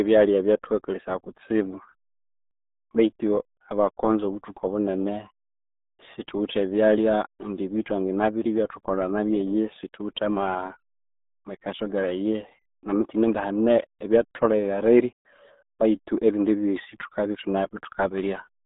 byalhya ebyathukakolhesaya kutsibu beithu abakonzo obuthuku bunene sithuwithe ebyalhya indi ebi thwanganabirya ebyathukolha nabi eyihe omwa mwe category eyihe no mukine indi hane ebyathutholhere erilhya beithu ebindi ebyoosi thukabya ithukanabyu thukanabirya